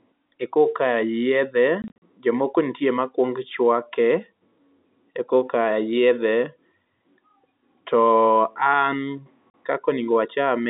ekoka yiedhe, jomoko nitie makuong chwake ekoka yiedhe to an kaka onego wachame